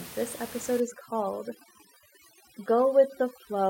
this episode is called Go with the Flow.